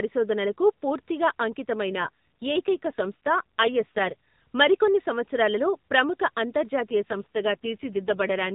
పరిశోధనలకు పూర్తిగా అంకితమైన ఏకైక సంస్థ ఐఎస్ఆర్, మరికొన్ని సంవత్సరాలలో ప్రముఖ అంతర్జాతీయ సంస్థగా తీర్చిదిద్దబడడానికి